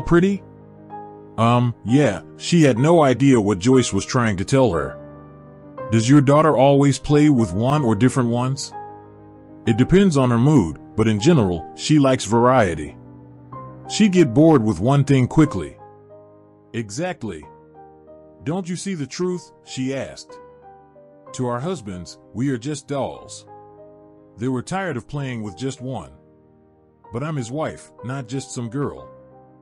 pretty? Um, yeah, she had no idea what Joyce was trying to tell her. Does your daughter always play with one or different ones? It depends on her mood, but in general, she likes variety. She'd get bored with one thing quickly. Exactly. Don't you see the truth? She asked. To our husbands, we are just dolls. They were tired of playing with just one. But I'm his wife, not just some girl.